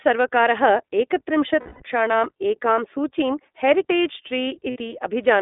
चण्डीगढ़सर्वकारः एकत्रिंशत् वृक्षाणाम् एकां सूचीं हेरिटेज् ट्री इति अभिजानाति।